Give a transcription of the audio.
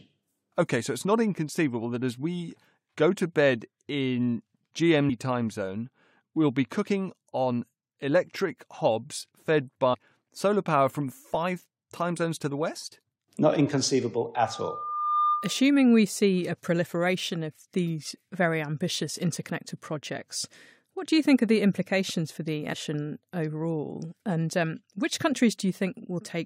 Okay, so it's not inconceivable that as we go to bed in GMT time zone, we'll be cooking on electric hobs fed by solar power from five time zones to the west? Not inconceivable at all. Assuming we see a proliferation of these very ambitious interconnected projects, what do you think are the implications for the transition overall? And um, which countries do you think will take